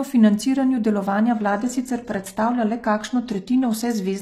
o financiranju delovanja vlade sicer predstavlja le kakšno tretjino vse zvezne